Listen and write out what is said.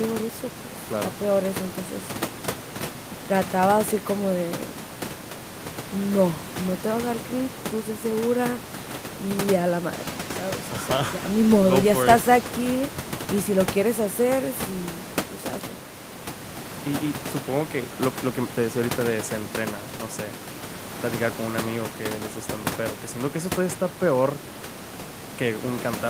peor eso, pues. Está peor eso. Entonces, trataba así como de, no, no te vas a dar cringe, tú sé segura y a la madre, ¿sabes? O sea, ya ni modo, ya estás aquí y si lo quieres hacer, si pues hazlo. Y, supongo que lo, lo, que te decía ahorita de se entrena, no sé, platicar con un amigo que él es estando pero, que siento que eso todavía está peor que un cantante